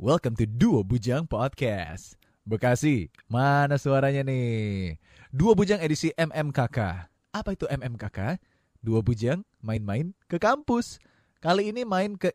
Welcome to Duo Bujang Podcast. Bekasi, mana suaranya nih? Duo Bujang edisi MMKK. Apa itu MMKK? Duo Bujang main-main ke kampus. Kali ini main ke